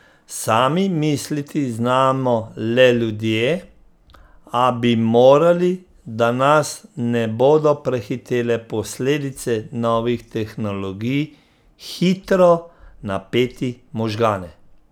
Sami misliti znamo le ljudje, a bi morali, da nas ne bodo prehitele posledice novih tehnologij, hitro napeti možgane.